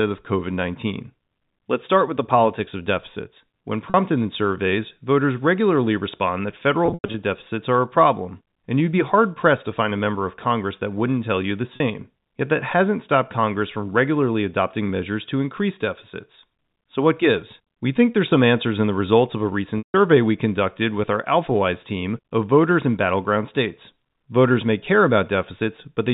of COVID 19. Let's start with the politics of deficits. When prompted in surveys, voters regularly respond that federal budget deficits are a problem, and you'd be hard pressed to find a member of Congress that wouldn't tell you the same. Yet that hasn't stopped Congress from regularly adopting measures to increase deficits. So, what gives? We think there's some answers in the results of a recent survey we conducted with our AlphaWise team of voters in battleground states. Voters may care about deficits, but they